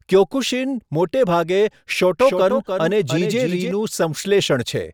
Kyokushin મોટે ભાગે Shotokan અને જીજે રીનું સંશ્લેષણ છે.